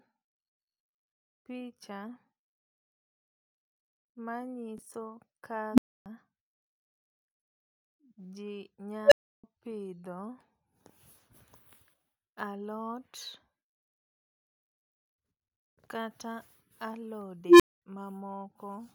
picha manyiso kaka ji nyalo pidho alot kata alode mamoko